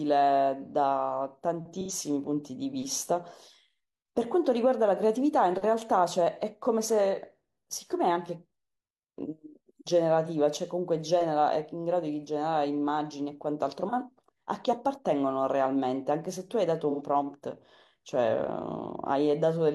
utile da tantissimi punti di vista, per quanto riguarda la creatività, in realtà cioè, è come se, siccome è anche mh, generativa, cioè comunque genera, è in grado di generare immagini e quant'altro, ma a chi appartengono realmente, anche se tu hai dato prompt, cioè eh, hai dato delle